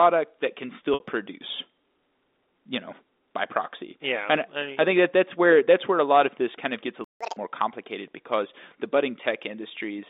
product that can still produce, you know, by proxy. Yeah, and I, I, think that that's where that's where a lot of this kind of gets a little bit more complicated because the budding tech industries,